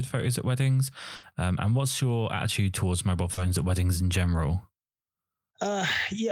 photos at weddings? Um, and what's your attitude towards mobile phones at weddings in general? Uh, yeah,